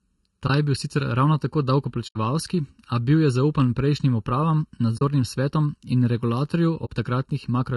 Ta je bil sicer ravno tako davkoplačevalski, a bil je zaupan prejšnjim upravam, nadzornim svetom in regulatorju ob takratnih